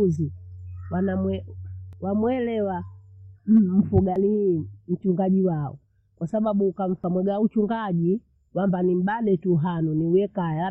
mbuzi wanamue wamuelewa, mh- mfuga mlalii mchungaji wao. Kwasababu ukamfungulia ukamuga uchungaji, kwamba nimbane tuu hanuu niwekaa labda